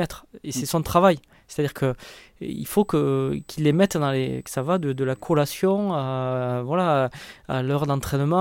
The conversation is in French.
Et c'est son travail. C'est-à-dire que il faut que qu'ils les mettent dans les que ça va de, la collation à voilà à l'heure d'entraînement